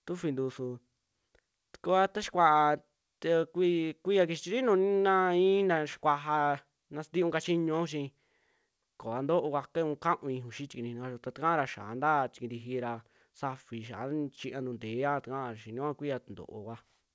tufintu su tukua ta xa kua'a ta kua ta kui kuiya kixii chininu ina, ina xikuja na sintiun kachiñuau chi koa ntoo kuakuaiun kaun ijiun xii tikantiji na kachio ta takaara xia ntaa tikantiji ra, safi xian chiña tunteea takaa xinio a kuyia tuntoo kua.